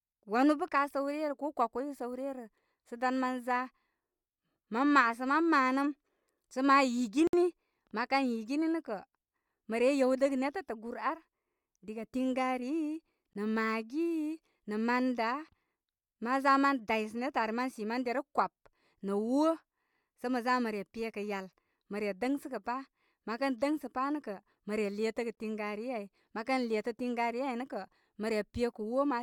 wanu bə ka səw ryə rə. Ko kwaku i səw ryə rə. Sə dan mə za, mən masə mam maanəm, sə ma yigini. Ma kən yigini nə kə, mə re yewdəgə hetatagur an. Diga, tiŋga rii, nə magii, nə man daa. Ma za mən day sə netə ari masi man derə kwap. Nə' woo sə mə za mə re pe kə' yal. Mə re dəŋsaga pa. Mə kə dəysə pa nə' kə', mə letəgə tiŋgarii ai nə' kə mo re pe kə woo mən